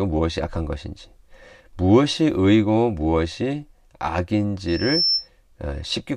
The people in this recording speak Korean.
무엇이 악한 것인지 무엇이 의고 무엇이 악인지를 어, 쉽게